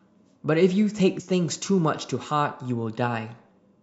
but if you take things too much to heart you will die